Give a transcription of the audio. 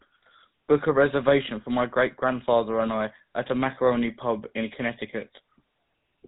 Book a reservation for my great grandfather and I at a macaroni pub in Connecticut